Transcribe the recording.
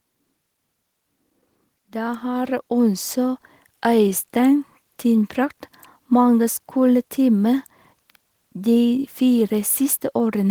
Der har også Øystein tilbrakt mange skoletimer de fire siste årene.